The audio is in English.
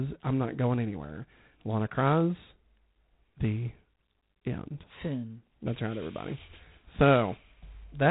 I'm not going anywhere. Lana cries. The end. Fin. That's right, everybody. So that